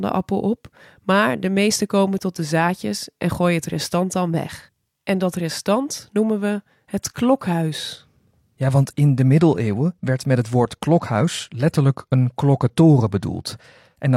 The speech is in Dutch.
de appel op, maar de meeste komen tot de zaadjes en gooien het restant dan weg. En dat restant noemen we het klokhuis. Ja, want in de middeleeuwen werd met het woord klokhuis letterlijk een klokkentoren bedoeld. En